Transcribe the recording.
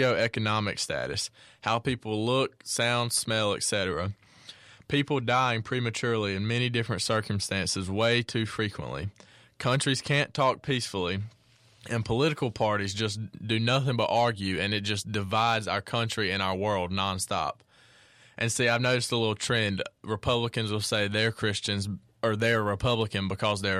socioeconomic status, how people look, sound, smell, etc. People dying prematurely in many different circumstances way too frequently. Countries can't talk peacefully, and political parties just do nothing but argue, and it just divides our country and our world nonstop. And see, I've noticed a little trend. Republicans will say they're Christians, or they're a Republican because they're